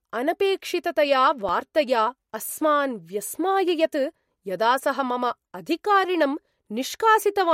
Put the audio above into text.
अनपेक्षिततया वार्तया अस्मान् व्यस्माययत् यदा सः मम अधिकारिणं निष्कासितवान्,